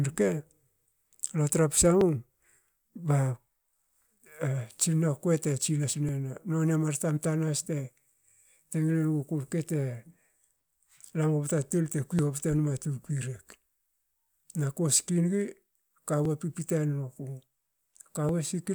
rke. le tra psa mu. ba tsi na na kwei te tsihamansa nu noni a mar tamta nahas te ngil engu ku rke te lam hobte a tol te kui enma tukui rek. na ko ski ngi kawu te pipito enuku. kawu esikne.